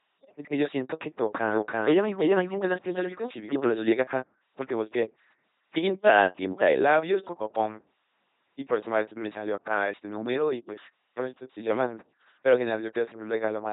es que yo siento que toca. Ella me dijo una tinta en específico y por eso llegué acá, porque busqué Tinta, tinta de labios, Cocopom. Y por eso me, me salió acá este número y pues por eso te estoy llamando. Pero en general yo quiero hacer un regalo más,